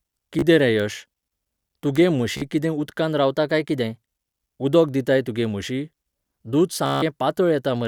कितें रे यश, तुगे म्हशी कितें उदकांत रावता कांय कितें? उदोक दिताय तुगे म्हशी? दूद सामकें पातळ येता